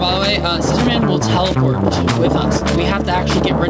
by the way, uh, Man will teleport with us. We have to actually get rid